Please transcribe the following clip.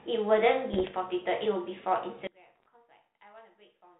it would then be for Twitter it would be for Instagram cause like I want to bet from